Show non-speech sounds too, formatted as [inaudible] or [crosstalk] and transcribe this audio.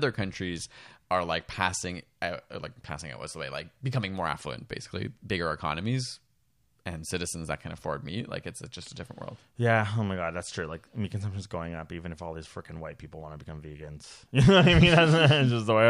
countries are like passing out, uh, like passing out, what's the way, like becoming more affluent, basically, bigger economies, and citizens that can afford meat. Like it's just a different world. Yeah. Oh my God, that's true. Like meat consumption is going up, even if all these freaking white people want to become vegans. [laughs] You know what I mean? [laughs] That's just the way